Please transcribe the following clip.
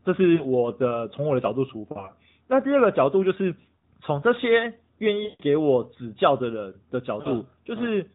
这是我的从我的角度出发。那第二个角度就是从这些愿意给我指教的人的角度，就是。